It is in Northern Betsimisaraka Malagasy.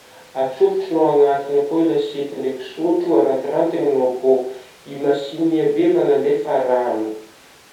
antsofotrognao anatigny akao lasiety ndraiky sotro arantirantignao koa ,i-masinigny avy ao manandefa rano